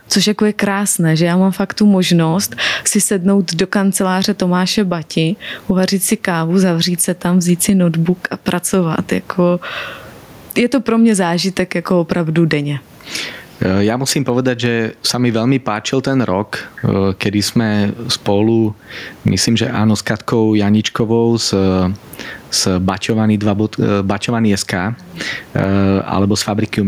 Což jako je krásné, že já mám fakt tu možnost si sednout do kanceláře Tomáše Bati, uvařit si kávu, zavřít se tam, vzít si notebook a pracovat. Jako je to pro mě zážitek jako opravdu denně. Já musím povedať, že sa mi veľmi páčil ten rok, kedy sme spolu, myslím, že áno, s Katkou Janičkovou z, z Baťovany, 2, eh, Baťovany SK, eh, alebo z Fabriky